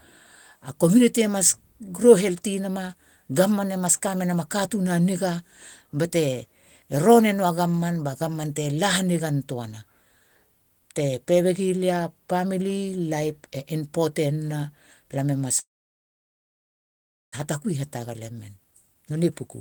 community e mas grow healthy nama. gavman e mas kamena katun a niga bete ron e noua gavman ba gavman te la hanigantoana te pebegilia pamili laip e impotenina. lame mas hatakui hatagalemen. nonei puku.